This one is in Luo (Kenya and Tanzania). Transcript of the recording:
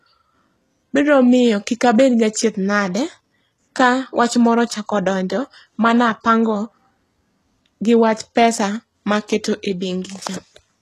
,biro miyo kik abed gi achiedh nade ka wach moro ochako donjo ma na apango gi wach pesa ma ne aketo e bengi cha.